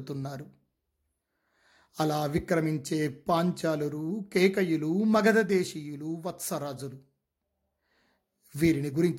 సిద్ధపడుతున్నారు అలా విక్రమించే పాంచాలురు కేకయులు మగధదేశీయులు వత్సరాజులు వీరిని గురించి